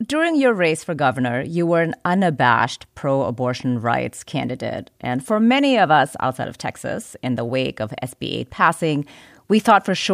during your race for governor, you were an unabashed pro abortion rights candidate. And for many of us outside of Texas, in the wake of SB 8 passing, we thought for